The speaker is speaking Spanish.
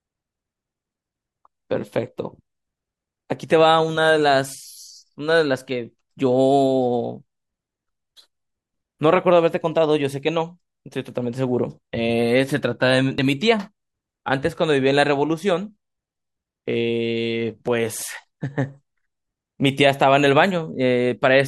Perfecto. Aquí te va una de las, una de las que yo no recuerdo haberte contado, yo sé que no, estoy totalmente seguro. Eh, se trata de de mi tía. Antes, cuando vivía en la Revolución, eh, pues Mi tía estaba en el baño. eh, para